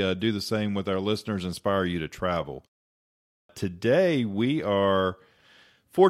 uh, do the same with our listeners, inspire you to travel. today, we are fortunate